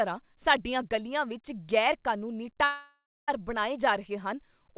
ਤਰ੍ਹਾਂ ਸਾਡੀਆਂ ਗਲੀਆਂ ਵਿੱਚ ਗ਼ੈਰ ਕਾਨੂੰਨੀ ਘਰ ਬਣਾਏ ਜਾ ਰਹੇ ਹਨ,